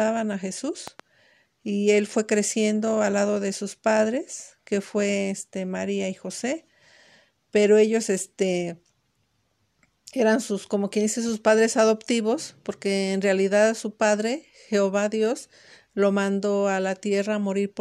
a Jesús y él fue creciendo al lado de sus padres, que fue este María y José, pero ellos este eran sus como quien dice sus padres adoptivos, porque en realidad su padre, Jehová Dios, lo mandó a la tierra a morir